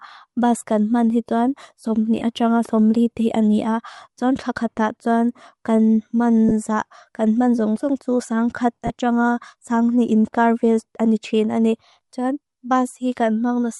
tsuan kan man za, kan man zong zong tsu, sangkat atranga, sang ni in kar vil ani tsin ani. Tsuan bas hi kan mang na